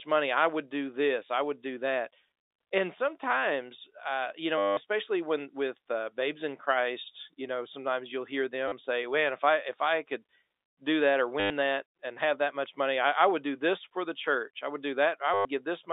money, I would do this, I would do that. And sometimes, uh, you know, especially when with uh, babes in Christ, you know, sometimes you'll hear them say, "Man, if I if I could." do that or win that and have that much money. I, I, would do this for the church. I would do that. I give this